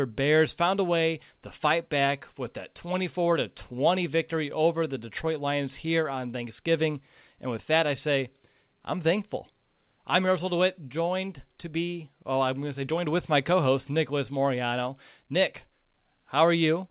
Bears found a way to fight back with that 24 to 20 victory over the Detroit Lions here on Thanksgiving. And with that, I say, I'm thankful. I'm Russell DeWitt, joined to be, oh, I'm going to say joined with my co host, Nicholas Moreano. Nick, how are you